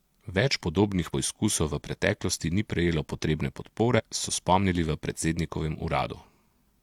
Več podobnih poizkusov v preteklosti ni prejelo potrebne podpore, so spomnili v predsednikovem uradu.